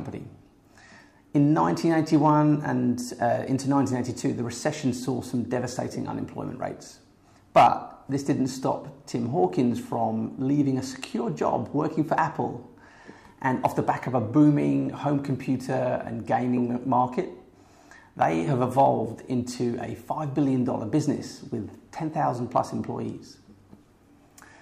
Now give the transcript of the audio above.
company. In 1981 and uh, into 1982, the recession saw some devastating unemployment rates. But this didn't stop Tim Hawkins from leaving a secure job working for Apple. And off the back of a booming home computer and gaming market, they have evolved into a $5 billion business with 10,000 plus employees.